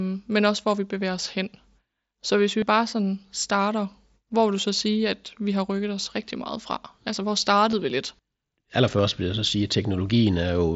men også hvor vi bevæger os hen. Så hvis vi bare sådan starter, hvor vil du så sige, at vi har rykket os rigtig meget fra? Altså, hvor startede vi lidt? allerførst vil jeg så sige, at teknologien er jo,